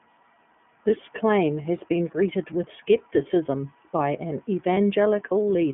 This claim has been greeted with skepticism by an evangelical leader.